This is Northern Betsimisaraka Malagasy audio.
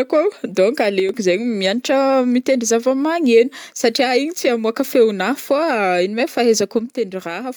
kô donc aleoko zegny miagnatra mitendry zavamagneno, satria igny tsy amôka feonaha fô ino mai fahaizako mitendry ra